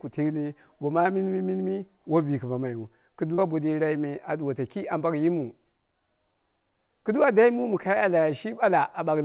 ku telle bo ma yimaiyu, puroguru ye ku telle bo ma minmi minmi woi bɨkɨmamaiye kɨduwa bo derai me a ɗuwoto kai ambak yimu. Kɨdda dai mum kai alaya shi ɓala a ɓau